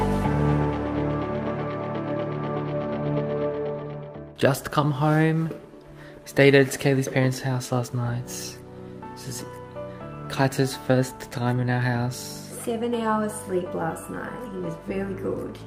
Just come home. Stayed at Kayleigh's parents' house last night. This is Kaito's first time in our house seven hours sleep last night. He was really good.